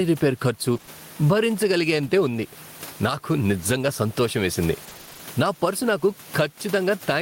repair ఖర్చు భరించగలిగేంతే ఉంది, నాకు నిజంగా సంతోషమేసింది, నా పర్సు నాకు ఖచ్చితంగా